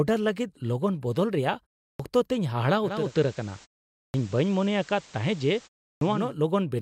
Order ᱞᱟᱹᱜᱤᱫ ᱞᱚᱜᱚᱱ ᱵᱚᱫᱚᱞ ᱨᱮᱭᱟᱜ ᱚᱠᱛᱚ ᱛᱮᱞ ᱦᱟᱦᱟᱲᱟᱜ ᱩᱛᱟᱹᱨ ᱟᱠᱟᱱᱟ ᱾ ᱤᱧ ᱵᱟᱹᱧ ᱢᱚᱱᱮ ᱟᱠᱟᱫ ᱛᱟᱸᱦᱮ ᱡᱮ, ᱱᱚᱣᱟ ᱱᱩᱱᱟᱹᱜ ᱞᱚᱜᱚᱱ ᱵᱮᱱᱟᱣ